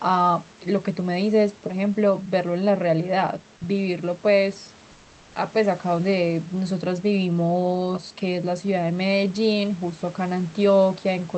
a lo que tú me dices, por ejemplo, verlo en la realidad, vivirlo pues a pues acá donde nosotras vivimos, que es la ciudad de Medellín, justo acá en Antioquia, en